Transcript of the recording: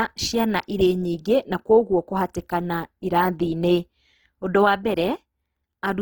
ciana irĩ nyingĩ na kwoguo kũhatĩkana irathi-inĩ. Ũndũ wa mbere,